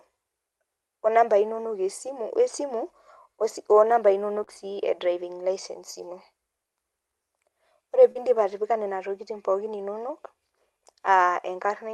onambai inonok eesimu, oesimu , onambai inonok sii e driving license ino. Ore piindip atipika nena tokitin pookin inonok aah enkarna